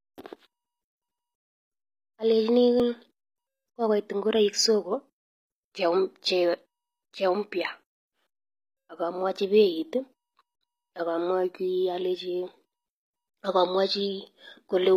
Alechinii kokoit ngoroik soko che upya akamwachii beit akamwachii kole